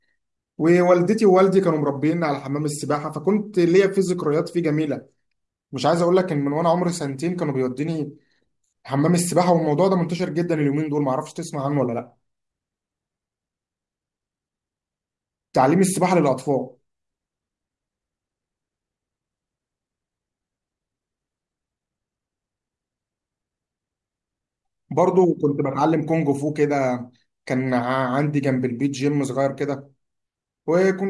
ووالدتي ووالدي كانوا مربيني على حمام السباحه فكنت ليا فيه ذكريات فيه جميله مش عايز اقول لك ان من وانا عمري سنتين كانوا بيوديني حمام السباحه والموضوع ده منتشر جدا اليومين دول معرفش تسمع عنه ولا لا تعليم السباحه للاطفال برضو كنت بتعلم كونج فو كده كان ع- عندي جنب البيت جيم صغير كده وكنت